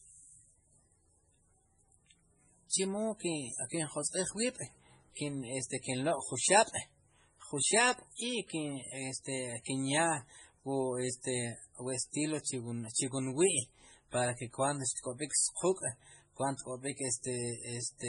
Chemo kin josq'iij wiib' kin kinloq'jun xaab' ju xaab'i kin yaa wu este estilo chu wun wi' para ke kundo xtk'ob'ik squk' kwa nt xtk'ob'ik este, este